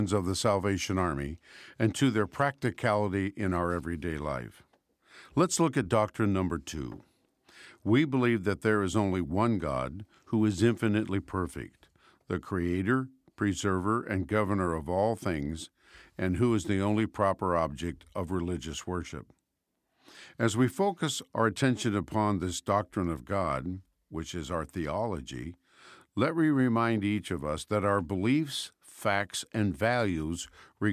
of the Salvation Army and to their practicality in our everyday life. Let's look at doctrine number two. We believe that there is only one God who is infinitely perfect, the Creator, Preserver, and Governor of all things, and who is the only proper object of religious worship. As we focus our attention upon this doctrine of God, which is our theology, let me remind each of us that our beliefs, facts, and values